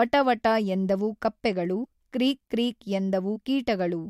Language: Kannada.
ವಟ ವಟ ಎಂದವು ಕಪ್ಪೆಗಳು, ಕ್ರೀಕ್‌ ಕ್ರೀಕ್‌ ಎಂದವು ಕೀಟಗಳು.